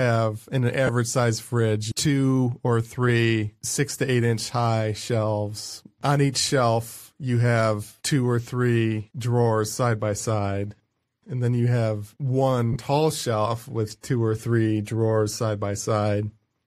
have in an average size fridge two or three six to eight inch high shelves. On each shelf, you have two or three drawers side by side and then you have one tall shelf with two or three drawers side by side.